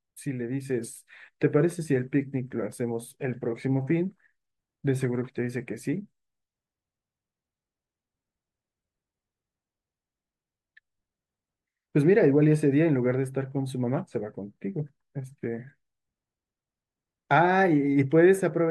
si le dices, ¿te parece si el picnic lo hacemos el próximo fin? De seguro que te dice que sí. Pues mira, igual y ese día en lugar de estar con su mamá, se va contigo. Este, ah, y, y puedes